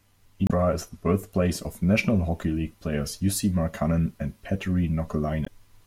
Imatra is the birthplace of National Hockey League players Jussi Markkanen and Petteri Nokelainen.